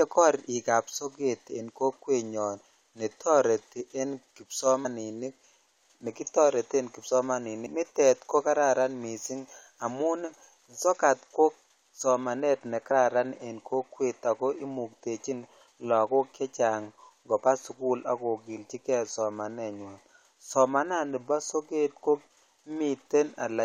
korik ab sokat en kokwenyon netoreti en nekitoreten kipsomaninik nite ko kararan missing amun sokat ko somanet nekararan en kokwet ako imuktchin lakok chechang koba sukul ak kokilchikei somanenywan somananik bo sokat komiten ala